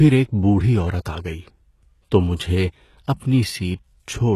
پھر ایک بوڑھی عورت آ گئی تو مجھے اپنی سیٹ چھوڑ